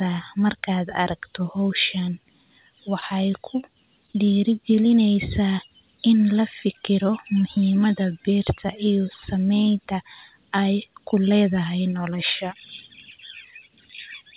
marka aragto hoshan, waxay kudiri galineysa in lafikiro muhimada berta iyo sameynta aya kuledahay nolosha.